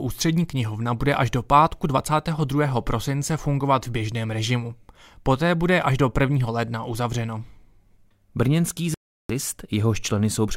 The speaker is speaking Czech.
ústřední knihovna, bude až do pátku 22. prosince fungovat v běžném režimu. Poté bude až do 1. ledna uzavřeno. Brněnský SIST, jehož členy jsou